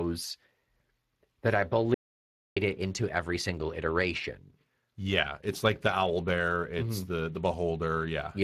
those that I believe made it into every single iteration. Yeah, it's like the owl bear, it's mm-hmm. the the beholder. Yeah,